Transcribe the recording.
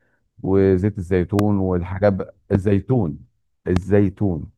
وزيت الزيتون والحاجات بقى- الزيتون الزيتون